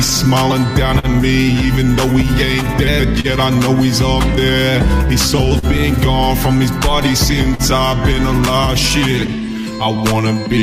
smiling down at me, even though he ain't dead. Yet I know he's up there. His soul's been gone from his body since I've been alive. Shit. I wanna be